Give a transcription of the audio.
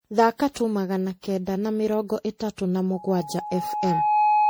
thaaka tu magana kenda na mĩrongo ĩtatũ na mũgwanja f.m.